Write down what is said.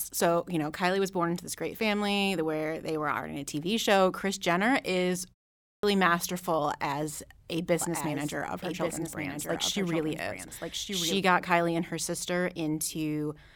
So you know, Kylie was born into this great family where they were on a TV show. Kris Jenner is really masterful as a business manager of her children's brands. Like she really is. She got Kylie and her sister into